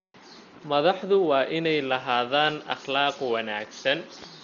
Madaxdu waa inay lahaadaan akhlaaq wanaagsan.